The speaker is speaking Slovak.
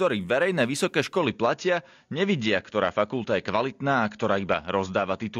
ktorí verejné vysoké školy platia, nevidia, ktorá fakulta je kvalitná a ktorá iba rozdáva tituly.